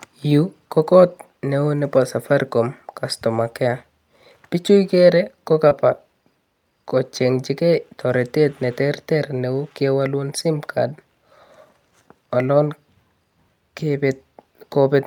Yuu ko kot neo nebo safaricom customer care bijuu ikere ko kabwa kochengi gee toretet neterter neu kewolun [cssimcard olon kebet, kobet